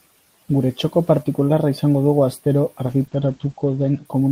Gure txoko partikularra izango dugu astero argitaratuko den